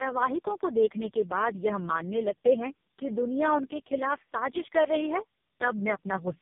धारावाहिकों को देखने के बाद यह मानने लगते हैं कि दुनिया उनके खिलाफ साजिश कर रही है तब मैं अपना गुस्सा